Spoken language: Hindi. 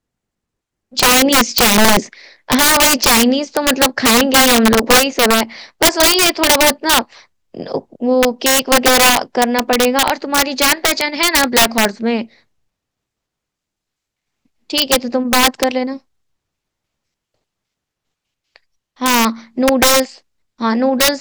चाइनीज चाइनीज हाँ वही चाइनीज तो मतलब खाएंगे ही हम लोग वही सब है बस वही है थोड़ा बहुत ना वो केक वगैरह करना पड़ेगा और तुम्हारी जान पहचान है ना ब्लैक हॉर्स में ठीक है तो तुम बात कर लेना हाँ नूडल्स हाँ नूडल्स